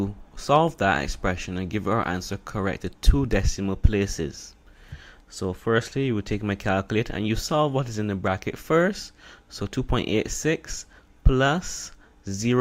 solve that expression and give our answer correct to two decimal places. So firstly, you would take my calculator and you solve what is in the bracket first. So 2.86 plus